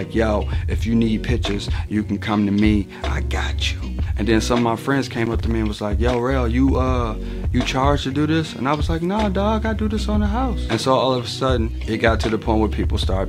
yo, if you need pictures, you can come to me, I got you. And then some of my friends came up to me and was like, yo, Rail, you uh, you charged to do this? And I was like, nah, dog, I do this on the house. And so all of a sudden, it got to the point where people started